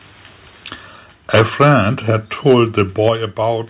A friend had told the boy about